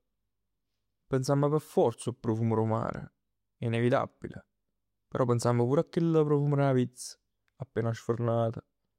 pensamm p' forz 'o profum d' 'o mar. È inevitabile, però pensamm pur a chell profum d' 'a pizz, appena sfornata.